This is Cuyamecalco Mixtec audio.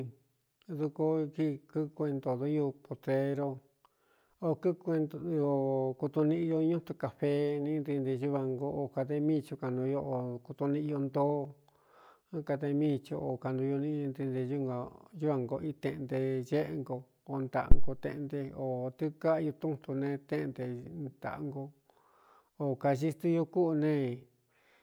duko íi k kuento doi podero ō k o kutun niꞌiño ñu tu cafee nī ntɨɨ nte ñúva ngo o kādemíi chu kan nuu o o kutun niꞌi u ntōo án kademíi chɨ o kanu ñu nꞌ ntɨɨ nte ñúvā ngo i teꞌnte ñéꞌnko o ntaꞌnko teꞌnte ō tɨ kaꞌiu túntu ne téꞌnte ntāꞌango o kāci stɨu kúꞌū ne